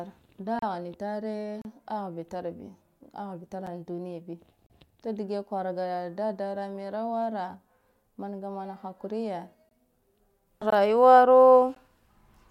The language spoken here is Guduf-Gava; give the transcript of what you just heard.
dahani tare ahbitarbi ah bi tarbi duniya bi dage kwarga da dara merowara